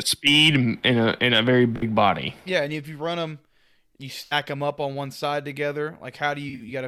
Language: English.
speed in a in a very big body. Yeah, and if you run him you stack them up on one side together. Like how do you you got to